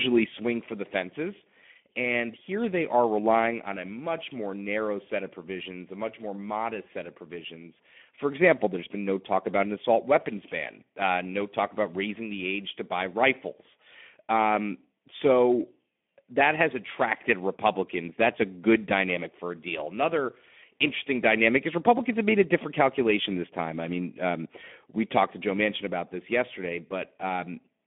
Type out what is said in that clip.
swing for the fences, and here they are relying on a much more narrow set of provisions, a much more modest set of provisions. For example, there's been no talk about an assault weapons ban, uh, no talk about raising the age to buy rifles. Um, so that has attracted Republicans. That's a good dynamic for a deal. Another interesting dynamic is Republicans have made a different calculation this time. I mean, um, we talked to Joe Manchin about this yesterday, but um,